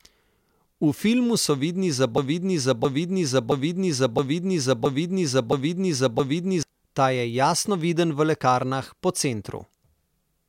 V filmu so vidni zaboji ta je jasno viden v lekarnah po centru.